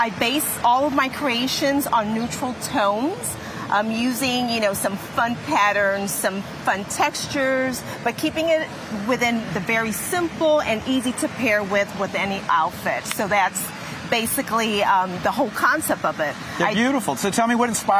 I base all of my creations on neutral tones. I'm using, you know, some fun patterns, some fun textures, but keeping it within the very simple and easy to pair with with any outfit. So that's basically um, the whole concept of it. They're I, beautiful. So tell me what